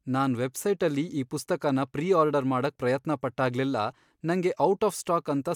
ನಾನ್ ವೆಬ್ಸೈಟಲ್ಲಿ ಈ ಪುಸ್ತಕನ ಪ್ರೀ ಆರ್ಡರ್ ಮಾಡಕ್ ಪ್ರಯತ್ನ ಪಟ್ಟಾಗ್ಲೆಲ್ಲ, ನಂಗೆ ಔಟ್ ಆಫ್ ಸ್ಟಾಕ್ ಅಂತ